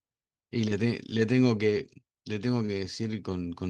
Y le, te- le tengo que, le tengo que decir con, con